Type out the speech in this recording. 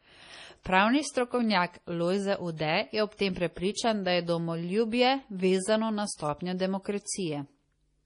Pravni strokovnjak Lojze Ude je ob tem prepričan, da je domoljubje vezano na stopnjo demokracije.